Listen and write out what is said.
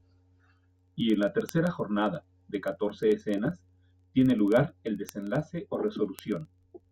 Y en la tercera jornada, de catorce escenas, tiene lugar el desenlace o resolución.